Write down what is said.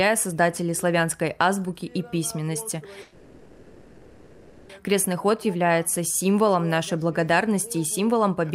создателей славянской азбуки и письменности. Крестный ход является символом нашей благодарности и символом